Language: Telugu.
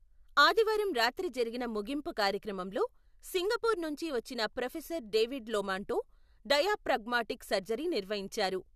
ఆదివారం రాత్రి జరిగిన ముగింపు కార్యక్రమంలో, సింగపూర్ నుంచి వచ్చిన professor David Lomanto, diaphragmatic surgery నిర్వహించారు.